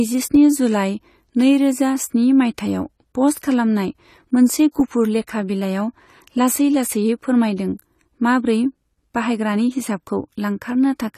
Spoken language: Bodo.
नैजिस्नि जुलाई, नैरोजा स्नि मायथाइयाव प'स्ट खालामनाय मोनसे गुफुर लेखा बिलाइयाव लासै लासैयै फोरमायदों माब्रै बाहायग्रानि हिसाबखौ लांखारनो थाखाय